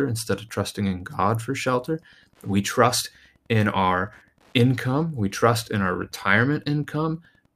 instead of trusting in God for shelter. We trust in our income, we trust in our retirement income